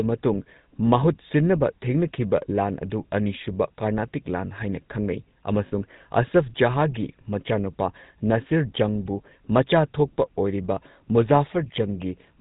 ꯃꯇꯨꯡ ꯃꯍꯨꯠꯁꯤꯟꯅꯕ ꯊꯦꯡꯅꯈꯤꯕ ꯂꯥꯟ ꯑꯗꯨ ꯑꯅꯤꯁꯨꯕ ꯀꯔꯅꯥꯇꯤꯛ ꯂꯥꯟ ꯍꯥꯏꯅ ꯈꯪꯅꯩ ꯑꯃꯁꯨꯡ ꯑꯁꯐ ꯖꯍꯥꯒꯤ ꯃꯆꯥꯅꯨꯄꯥ ꯅꯥꯁꯤꯔ ꯖꯪꯕꯨ ꯃꯆꯥꯊꯣꯛꯄ ꯑꯣꯏꯔꯤꯕ ꯃꯨꯖꯥꯐꯔ ꯖꯪꯒꯤ